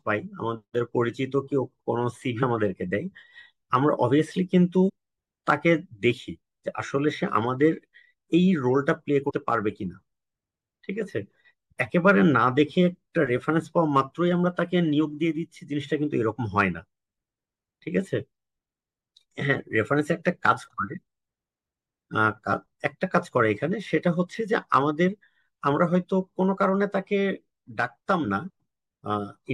পাই আমাদের পরিচিত কেউ কোনো সিভি আমাদেরকে দেয় আমরা অবভিয়াসলি কিন্তু তাকে দেখি যে আসলে সে আমাদের এই রোলটা প্লে করতে পারবে কিনা ঠিক আছে একেবারে না দেখে একটা রেফারেন্স পাওয়া মাত্রই আমরা তাকে নিয়োগ দিয়ে দিচ্ছি জিনিসটা কিন্তু এরকম হয় না ঠিক আছে হ্যাঁ রেফারেন্স একটা কাজ করে আহ, কা- একটা কাজ করে এখানে সেটা হচ্ছে যে আমাদের আমরা হয়তো কোনো কারণে তাকে ডাকতাম না